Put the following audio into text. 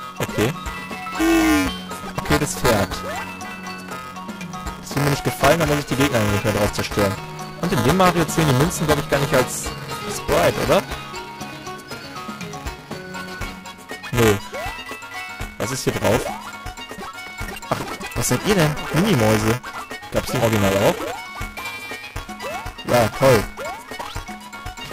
Okay. Okay, das Pferd die mir nicht gefallen, dann muss ich die Gegner nicht mehr drauf zerstören. Und in dem Mario zählen die Münzen, glaube ich, gar nicht als Sprite, oder? Nö. Was ist hier drauf? Ach, was seid ihr denn? Minimäuse. Gab es die im Original auch? Ja, toll. Ich